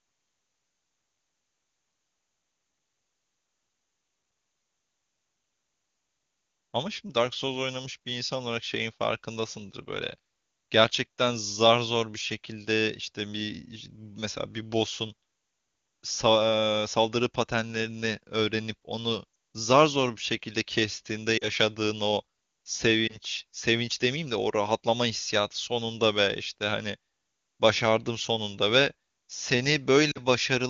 Ama şimdi Dark Souls oynamış bir insan olarak şeyin farkındasındır böyle. Gerçekten zar zor bir şekilde işte bir mesela bir boss'un sa- saldırı patenlerini öğrenip onu zar zor bir şekilde kestiğinde yaşadığın o sevinç, sevinç demeyeyim de o rahatlama hissiyatı sonunda ve işte hani başardım sonunda ve seni böyle başarılar